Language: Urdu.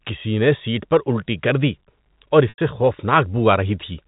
کسی نے سیٹ پر الٹی کر دی اور اس سے خوفناک بو آ رہی تھی۔